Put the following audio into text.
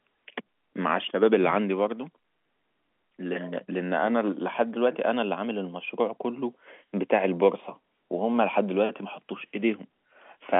مع الشباب اللي عندي برضه لان لان انا لحد دلوقتي انا اللي عامل المشروع كله بتاع البورصه وهم لحد دلوقتي ما حطوش ايديهم فانا